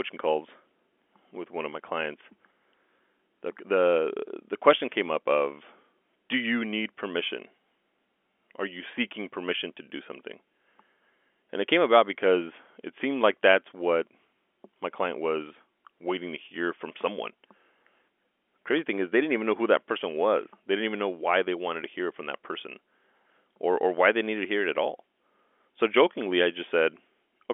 coaching calls with one of my clients, the the the question came up of, do you need permission? Are you seeking permission to do something? And it came about because it seemed like that's what my client was waiting to hear from someone. Crazy thing is, they didn't even know who that person was. They didn't even know why they wanted to hear it from that person, or or why they needed to hear it at all. So jokingly, I just said,